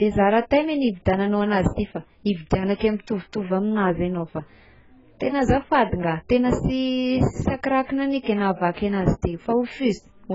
bezary a taiah mo nividiagnano anazy ity fa hividiagnake mitovitovy amign'azy ianao fa, tena azafady ngah fa tena sy sa ki raha kignaniky nahavaky anazy ty fa fiz-